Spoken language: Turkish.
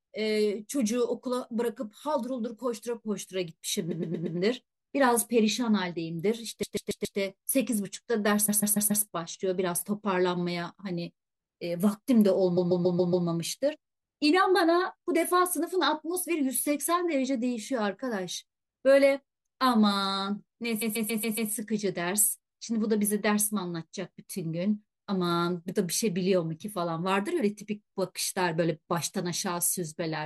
e, çocuğu okula bırakıp haldır huldur koştura koştura gitmişimdir. Biraz perişan haldeyimdir. İşte sekiz buçukta ders başlıyor. Biraz toparlanmaya hani e, vaktim de olmamıştır. İnan bana bu defa sınıfın atmosferi 180 derece değişiyor arkadaş. Böyle aman ne sıkıcı ders. Şimdi bu da bize ders mi anlatacak bütün gün? Aman bu da bir şey biliyor mu ki falan vardır ya öyle tipik bakışlar böyle baştan aşağı süzmeler